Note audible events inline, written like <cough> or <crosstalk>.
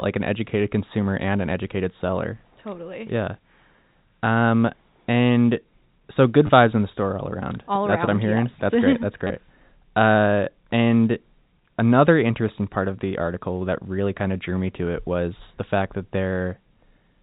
Like an educated consumer and an educated seller. Totally. Yeah. Um, and so good vibes in the store all around. All That's what I'm hearing. Yes. That's great. That's great. <laughs> Uh, and another interesting part of the article that really kind of drew me to it was the fact that they're